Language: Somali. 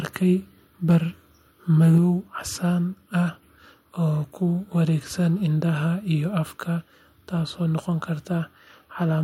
arkayaa bar madow-casaan ah oo ku wareegsan indhaha iyo afka taasoo noqon karta calaamad